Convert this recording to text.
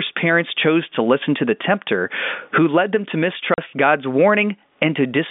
parents chose to listen to the tempter, who led them to mistrust God's warning and to